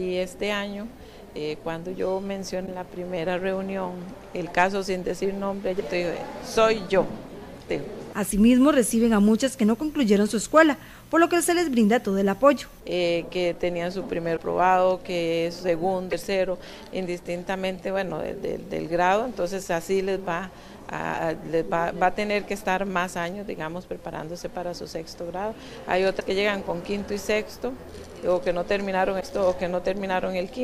Y este año, eh, cuando yo mencioné en la primera reunión el caso sin decir nombre, ella levantó y dijo, soy yo. Asimismo, reciben a muchas que no concluyeron su escuela, por lo que se les brinda todo el apoyo. Eh, que tenían su primero aprobado, que es segundo, tercero, indistintamente, bueno, del, grado, entonces así les va va, a tener que estar más años, digamos, preparándose para su sexto grado. Hay otras que llegan con quinto y sexto, o que no terminaron sexto o que no terminaron el